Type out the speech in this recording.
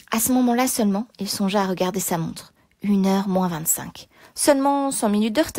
À ce moment-là seulement, il songea à regarder sa montre. Une heure moins vingt-cinq. Seulement cent minutes de